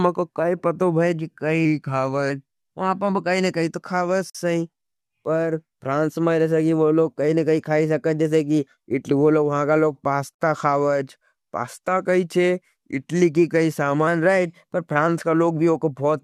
तो क्या पता भाई कई खवाच। वहाँ पर कई ना कई तो खवाच, पर फ्रांस में वा लोग कहीं ना कहीं खायी सके। वहाँ का लोग पास्ता खवाच, पास्ता कई छे, इडली का कई समान छे। फ्रांस का लोग वो बदे